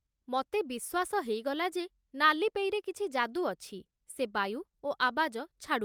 ମତେ ବିଶ୍ୱାସ ହେଇ ଗଲା ଯେ, ନାଲିପେଇ ରେ କିଛି ଯାଦୁ ଅଛି, ସେ ବାୟୁ ଓ ଆବାଜ